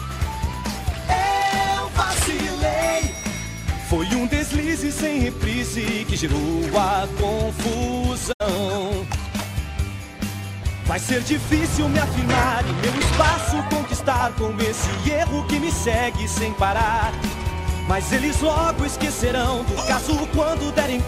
sem reprise que gerou a confusão. Vai ser difícil me afirmar e meu espaço conquistar com esse erro que me segue sem parar. Mas eles logo esquecerão do caso quando derem